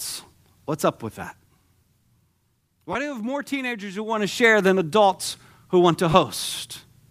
what's up with that? Why do you have more teenagers who want to share than adults who want to host?